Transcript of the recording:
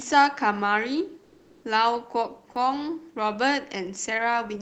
Isa Kamari Lau Kuo Kwong Robert and Sarah